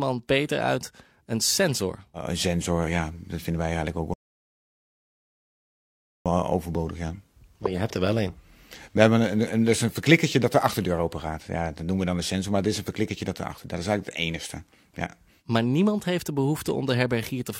Peter uit een sensor. Ah, een sensor, ja, dat vinden wij eigenlijk ook wel overbodig. Maar je hebt er wel een. We hebben een, een, dus een verklikkertje dat de achterdeur open gaat. Ja, dat noemen we dan de sensor, maar dit is een verklikkertje dat de achter. Dat is eigenlijk het enigste. Ja. Maar niemand heeft de behoefte om de herbergier te